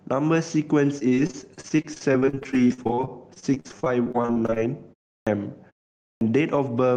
number sequence is six seven three four six five one nine M and date of birth